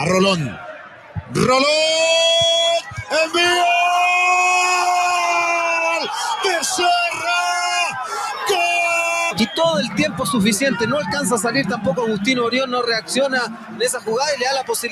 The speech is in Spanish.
a Rolón. Rolón. ¡Envía! ¡Becerra! ¡Gol! Y todo el tiempo suficiente. No alcanza a salir tampoco Agustín Orión. No reacciona en esa jugada y le da la posibilidad